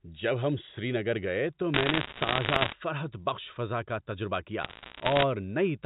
جب ہم سری نگر گئے تو میں نے تازہ فرحت بخش فضا کا تجربہ کیا اور نئی